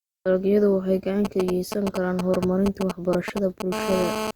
Dalagyadu waxay gacan ka geysan karaan horumarinta waxbarashada bulshada.